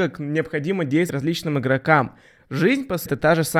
как необходимо действовать различным игрокам. Жизнь, по сути, это та же